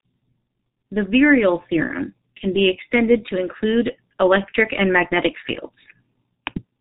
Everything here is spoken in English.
The virial theorem can be extended to include electric and magnetic fields.